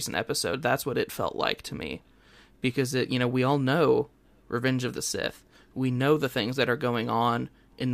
recent episode. That's what it felt like to me, because it you know we all know Revenge of the Sith. We know the things that are going on in